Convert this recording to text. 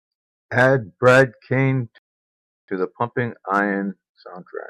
Add brad kane to the Pumping Iron soundtrack.